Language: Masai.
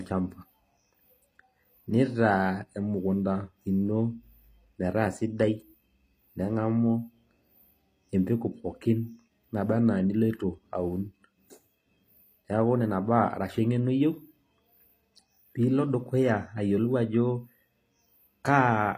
olchamba. Nitaa emukunda metaa sidai, neng'amu empeku pookin nabaa enaa eniloito aun. Neeku nena baa arashu eng'eno iyieu, piilo dukuya ayiolou ajo kaa